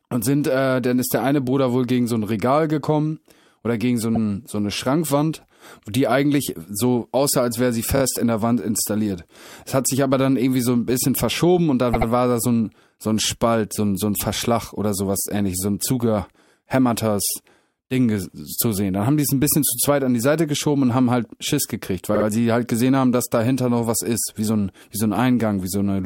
Und sind, äh, dann ist der eine Bruder wohl gegen so ein Regal gekommen oder gegen so, ein, so eine Schrankwand die eigentlich so aussah, als wäre sie fest in der Wand installiert. Es hat sich aber dann irgendwie so ein bisschen verschoben und dann war da so ein, so ein Spalt, so ein, so ein Verschlag oder sowas ähnliches, so ein zugehämmertes Ding zu sehen. Dann haben die es ein bisschen zu zweit an die Seite geschoben und haben halt Schiss gekriegt, weil sie halt gesehen haben, dass dahinter noch was ist, wie so ein, wie so ein Eingang, wie so eine